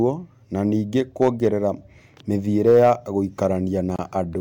na ningĩ kwongerera mĩthiĩre ya gũikarania na andũ.